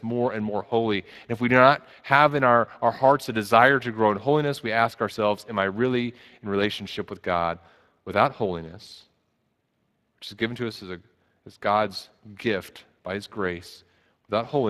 more and more holy. And if we do not have in our, our hearts a desire to grow in holiness, we ask ourselves, Am I really in relationship with God without holiness, which is given to us as, a, as God's gift by His grace? Without